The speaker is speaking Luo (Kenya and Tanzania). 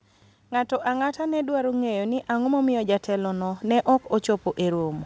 ng'ato ang'ata ne dwaro ng'eyo ni ang'o momiyo jatelo no ne ok ochopo e romo